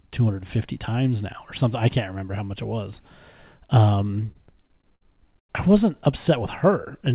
250 times now or something. I can't remember how much it was. Um, I wasn't upset with her, and